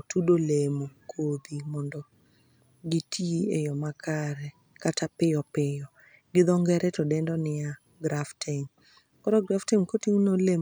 otud olemo kodhi mondo gi tii eyo makare kata piyo piyo. Gi dhoo ngere to dendo nia grafting. Koro grafting kotimne olemo